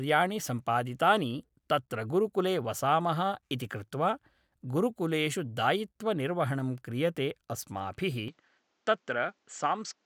कार्याणि सम्पादितानि तत्र गुरुकुले वसामः इति कृत्वा गुरुकुलेषु दायित्वनिर्वहणं क्रियते अस्माभिः तत्र